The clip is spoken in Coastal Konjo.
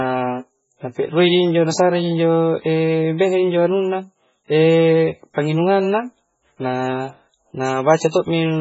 pekrui ji injo na sareji injo behe injo anunna panginungang na na-na baca tokmi nu